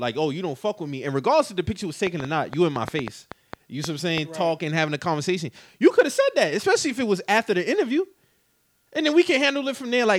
like oh you don't fuck with me, and regardless if the picture was taken or not, you in my face. You see what I'm saying? Right. Talking, having a conversation. You could have said that, especially if it was after the interview, and then we can handle it from there, like